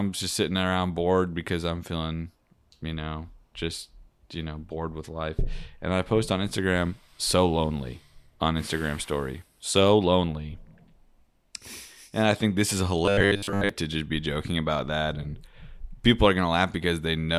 I'm just sitting around bored because I'm feeling, you know, just you know, bored with life, and I post on Instagram, so lonely, on Instagram story, so lonely, and I think this is hilarious, right? To just be joking about that and. People are gonna laugh because they know